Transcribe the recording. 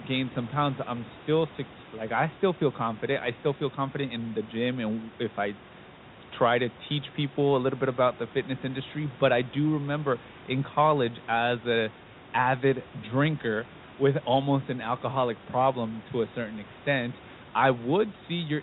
gained some pounds, I'm still sec- like I still feel confident. I still feel confident in the gym, and if I try to teach people a little bit about the fitness industry. But I do remember in college as a avid drinker with almost an alcoholic problem to a certain extent, I would see your